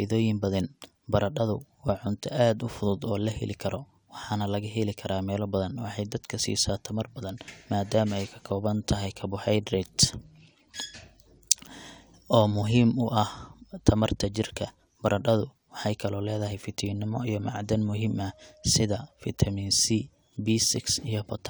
faa’iidooyin badan. Baradhadu waa cunto aad u fudud oo la heli karo, waxaana laga heli karaa meelo badan. Waxay dadka siisaa tamar badan maadaama ay ka kooban tahay karbohaydrayt, oo muhiim u ah tamarta jidhka. Baradhadu waxay kaloo leedahay fiitamiinno iyo macdan muhiim ah sida fiitamiin C, B6, iyo